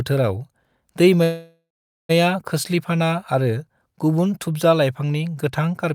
बोथोराव, दैमाया खोसलिफाना आरो गुबुन थुबजा लायफांनि गोथां